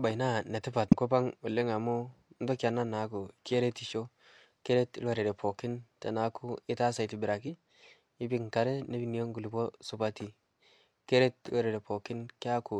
bai naa netip tonkopang amuu ntokii anaa naaku keretishoo keret lorere pookin tanaaku itaasa aitibirakii nipik nkaree nipik ninyee nkulipoo supatii keret lorere pookin keakuu